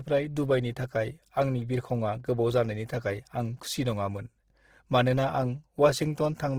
दुबाईनि थाखाय आंनि बिरखंआ गोबाव जानायनि थाखाय आं खुसि नङामोन, मानोना आं वाशिंटन